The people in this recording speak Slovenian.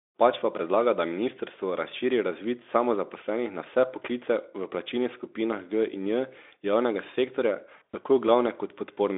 Pač pa predlaga, da ministrstvo razširi razvid samozaposlenih na vse poklice v plačnih skupinah G in J javnega sektorja, tako glavne kot podporne.